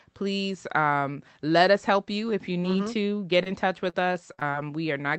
Please um, let us help you if you need mm-hmm. to. Get in touch with us. Um, we are not